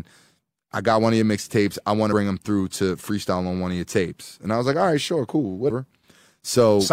I got one of your mixtapes. I want to bring them through to freestyle on one of your tapes." And I was like, "All right, sure, cool, whatever." So